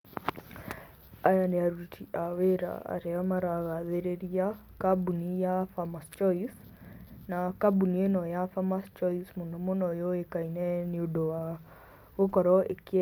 Aya nĩ aruti a wĩra arĩa maragathĩrĩria kambuni ya Farmer's Choice. Na kambuni ĩ no ya Farmer's Choice mũno mũno yũwĩkaine nĩũndũ wa gũkorwo ĩ